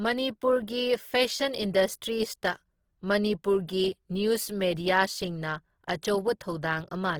ꯃꯅꯤꯄꯨꯔꯒꯤ fashion industrialist ꯃꯅꯤꯄꯨꯔꯒꯤ news ꯃꯦꯗ꯭ꯌꯥꯁꯤꯡꯅ ꯑꯆꯧꯕ ꯊꯧꯗꯥꯡ ꯑꯃ